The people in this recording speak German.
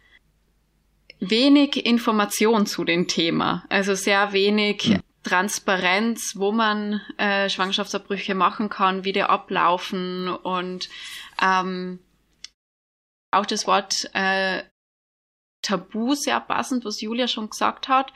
wenig Information zu dem Thema. Also sehr wenig. Hm Transparenz, wo man äh, Schwangerschaftsabbrüche machen kann, wie die ablaufen und ähm, auch das Wort äh, Tabu sehr passend, was Julia schon gesagt hat.